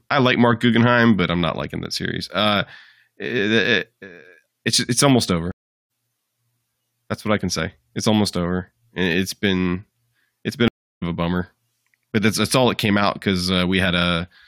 I like Marc Guggenheim, but I'm not liking that series. Uh, it, eh, it, eh, eh, it's it's almost over. That's what I can say. It's almost over. It's been it's been of a bummer, but that's that's all it came out because uh, we had a